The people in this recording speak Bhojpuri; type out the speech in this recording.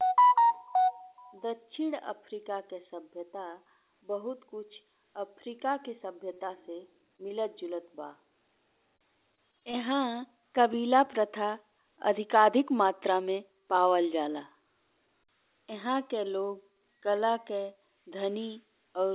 दक्षिण अफ्रिका के सभ्यता बहुत कुछ अफ्रिका के सभ्यता से मिलत-जुलत बा। एहां कबीला प्रथा अधिकांश मात्रा में पावल जाला। एहां के लोग कला के धनी और